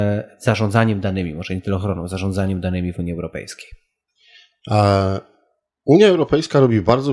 e, zarządzaniem danymi, może nie tyle ochroną, zarządzaniem danymi w Unii Europejskiej. Unia Europejska robi bardzo